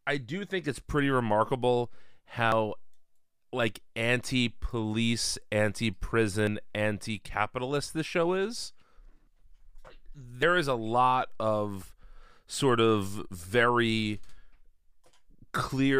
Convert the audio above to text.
I do think it's pretty remarkable how like anti-police, anti-prison, anti-capitalist this show is. There is a lot of sort of very clear